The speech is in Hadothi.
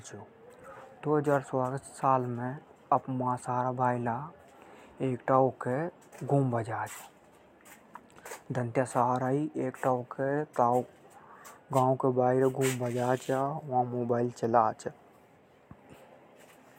चो । म्हा सारा भायला घूमबा जाचा एकट्ठा होके। दंत्या सारा ही घूमबा जाचा गांव बाईरे अर वा मोबाइल चला चा।